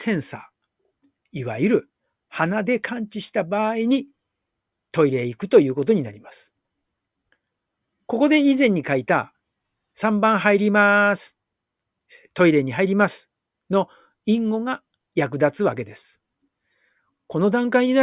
センサー、いわゆる鼻で感知した場合にトイレへ行くということになります。ここで以前に書いた3番入ります。トイレに入りますの隠語が役立つわけです。この段階にな